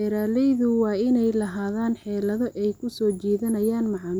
Beeralaydu waa inay lahaadaan xeelado ay ku soo jiidanayaan macaamiisha